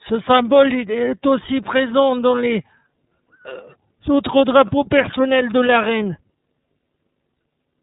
Ce symbole est aussi présent dans les autres drapeaux personnels de la reine.